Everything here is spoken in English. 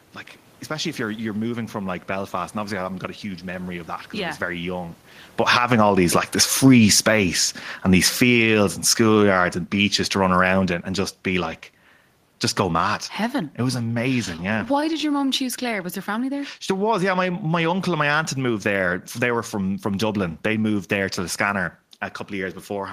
like especially if you're you're moving from like Belfast, and obviously I haven't got a huge memory of that because yeah. I was very young. But having all these like this free space and these fields and schoolyards and beaches to run around in, and just be like just go mad. Heaven. It was amazing, yeah. Why did your mom choose Clare? Was your family there? There was, yeah. My my uncle and my aunt had moved there. They were from from Dublin. They moved there to Liscannor a couple of years beforehand.